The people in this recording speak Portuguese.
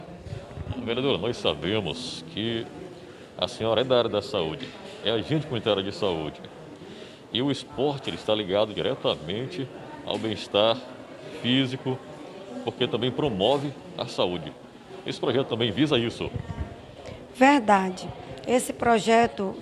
Vereadora, nós sabemos que a senhora é da área da saúde, é agente comunitária de saúde. E o esporte ele está ligado diretamente ao bem-estar físico, porque também promove a saúde. Esse projeto também visa isso. Verdade. Esse projeto